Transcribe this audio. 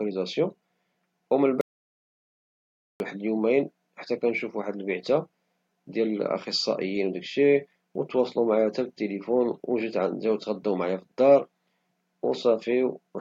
لوكاليزاسيون كنشوف ومن واحد اليومين حتى كنشوف واحد البعثة ديال الاخصائيين وداكشي وتواصلوا معي بالتليفون وجيت عندهم وتغداو معايا في الدار وصافي